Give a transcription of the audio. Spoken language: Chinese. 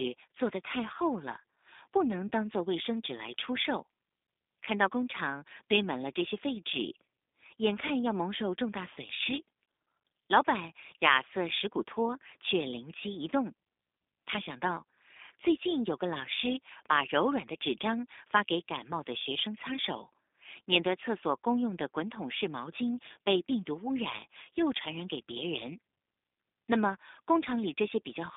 做的太厚了，不能当做卫生纸来出售。看到工厂堆满了这些废纸，眼看要蒙受重大损失，老板亚瑟·史古托却灵机一动，他想到。最近有个老师把柔软的纸张发给感冒的学生擦手，免得厕所公用的滚筒式毛巾被病毒污染又传染给别人。那么工厂里这些比较